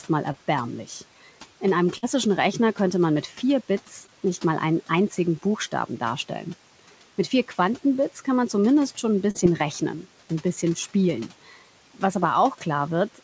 erstmal erbärmlich. In einem klassischen Rechner könnte man mit vier Bits nicht mal einen einzigen Buchstaben darstellen. Mit vier Quantenbits kann man zumindest schon ein bisschen rechnen, ein bisschen spielen. Was aber auch klar wird,